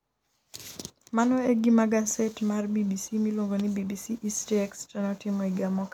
Mano e gima gaset mar BBC miluongo ni BBC HistoryExtra notimo higa